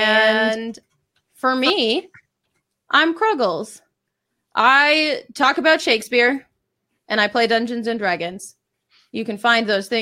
And for me, I'm Kruggles. I talk about Shakespeare and I play Dungeons and Dragons. You can find those things